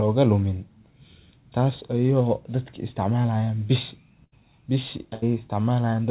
lokalumin taas ayako dadka isticmalayan bishi Aya isticmalayan